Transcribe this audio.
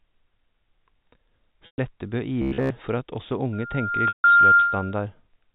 Slettebø ivrer for at også unge tenker livsløpsstandard.